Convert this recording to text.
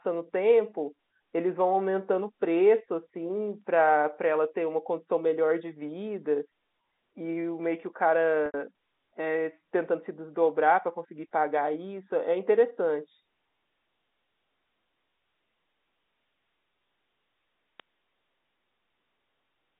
o tempo, eles vão aumentando o preço, assim, para para ela ter uma condição melhor de vida e o- meio que o cara é, tentando se desdobrar para conseguir pagar isso. É interessante.